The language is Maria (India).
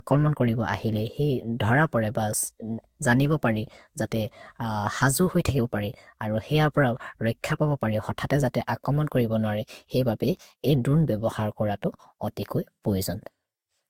आकोमन् करिमु अहिले हे धर परे ब जनिमु पर्हि जते हजु हुइ थेकेबु पर्हि, अरो हे अप्र रैख पप पर्हि होथते जते आकोमन् करिमु नोरि, हे बपे ए द्रोन् बेबहर् करतु ओतिकल् पोइजन्।